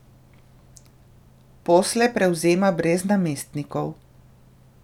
Posle prevzema brez namestnikov.